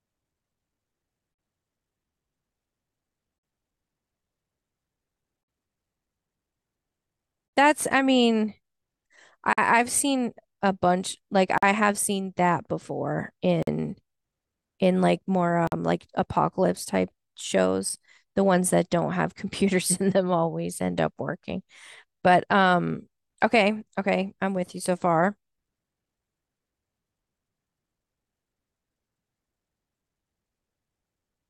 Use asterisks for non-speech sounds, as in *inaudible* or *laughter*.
That's, I mean, I, I've seen a bunch, like I have seen that before in in like more um like apocalypse type shows. The ones that don't have *laughs* computers in them always end up working. But um, okay, okay, I'm with you so far.